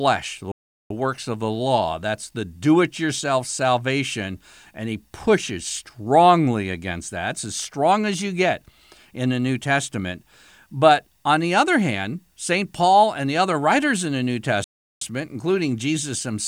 flesh, the works of the law. That's the do it yourself salvation. And he pushes strongly against that. It's as strong as you get in the New Testament. But on the other hand, St. Paul and the other writers in the New Testament, including Jesus